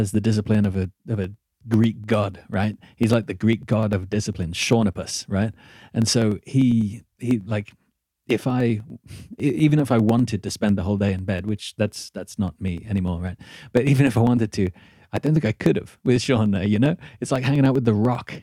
the discipline of a of a Greek god, right? He's like the Greek god of discipline, Shaunopus, right? And so he he like if I even if I wanted to spend the whole day in bed, which that's that's not me anymore, right? But even if I wanted to, I don't think I could have with Sean there, you know? It's like hanging out with the rock,